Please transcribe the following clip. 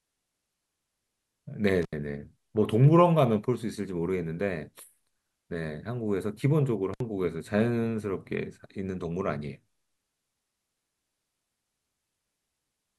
네네네. 뭐 동물원 가면 볼 수 있을지 모르겠는데, 네, 한국에서, 기본적으로 한국에서 자연스럽게 사- 있는 동물은 아니에요.